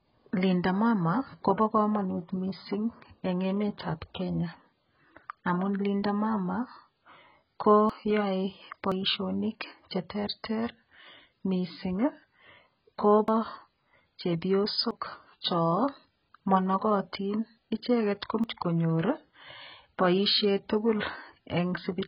Linda mama kobo kamanut mising eng emetab Kenya, amun linda mama ko yoe boisionik che terter, mising ii kobo chepyosok cho monokotin, icheket ko much konyor ii boisiet tugul eng